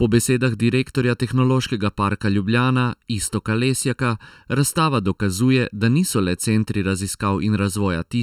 Po besedah direktorja Tehnološkega parka Ljubljana Iztoka Lesjaka razstava dokazuje, da niso le centri raziskav in razvoja